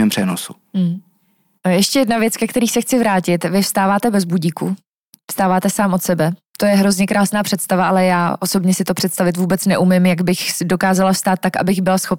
přenosu. Mm. Ještě jedna věc, ke který se chci vrátit. Vy vstáváte bez budíku. Vstáváte sám od sebe to je hrozně krásná představa, ale já osobně si to představit vůbec neumím, jak bych dokázala vstát tak, abych byla schopná